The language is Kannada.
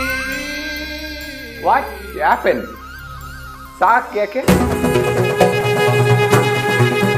ವಾಟ್ ಹ್ಯಾಪನ್ ಸಾಕ್ ಯಾಕೆ